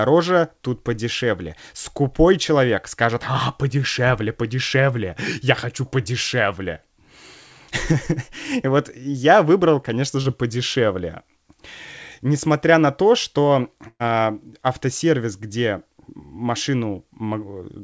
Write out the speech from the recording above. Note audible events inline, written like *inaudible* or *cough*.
подороже, тут подешевле. Скупой человек скажет, а, подешевле, подешевле, я хочу подешевле. *laughs* И вот я выбрал, конечно же, подешевле. Несмотря на то, что а, автосервис, где машину,